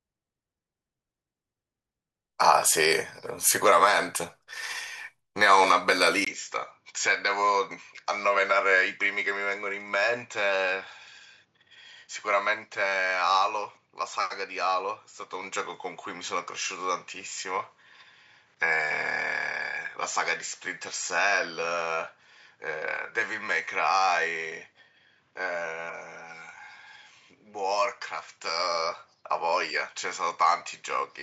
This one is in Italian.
ah sì, sicuramente. Ne ho una bella lista. Se devo annoverare i primi che mi vengono in mente, sicuramente Halo, la saga di Halo, è stato un gioco con cui mi sono cresciuto tantissimo. eh, la saga di Splinter Cell, eh, Devil May Cry, eh, Warcraft, eh, a voglia, ce ne sono tanti giochi